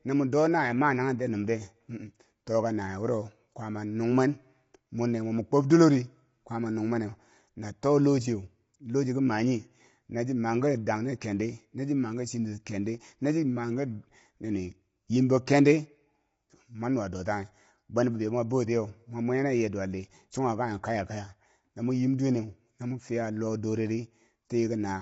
namo do naweye mananghe tiye na numde uu to ka naweye woro kwama nunmwen mornee mweu mokwob dulo ri kwama nungmweneu na to lo chiyeu locheu kima nyi? na chi manki dangne ken di no chi man ki chingi ken di, no chimanki nini yimbo kendi mwan nuwa dotanghe bwen bibeiyo mwa bo tiyeu mwi mwe na yeduwaldi chunghako kanghe kaya kayau mo yim duweneu mo fiya lo dore ri tikena